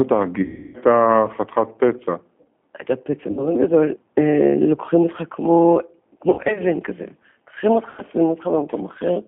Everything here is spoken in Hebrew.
ההגירה הייתה חתיכת פצע. הייתה פצע מאוד גדול. אה, לוקחים אותך כמו, כמו אבן כזה. לוקחים אותך, שמים אותך במקום אחר.